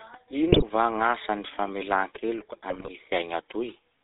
Ino va gn'asan'ny famelankeloky amy gny fiaigna toy?